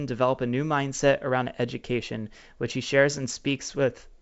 develop a new mindset around education, which he shares and speaks with